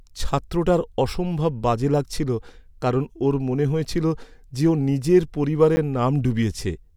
ছাত্রটার অসম্ভব বাজে লাগছিলো কারণ ওর মনে হয়েছিল যে ও নিজের পরিবারের নাম ডুবিয়েছে।